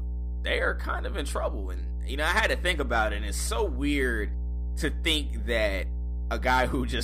they are kind of in trouble. And, you know, I had to think about it. And it's so weird to think that a guy who just